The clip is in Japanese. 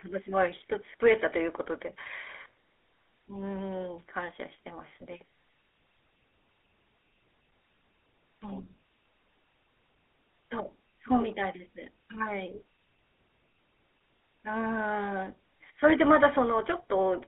楽しみが一つ増えたということで、うん、感謝してますね。うん。そう、そうみたいです。はい。うん。それでまだその、ちょっと、